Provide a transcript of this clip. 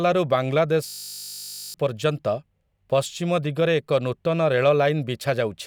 ବାଂଲାଦେଶର ପର୍ଯ୍ୟନ୍ତ ପଶ୍ଚିମ ଦିଗରେ ଏକ ନୂତନ ରେଳ ଲାଇନ ବିଛାଯାଉଛି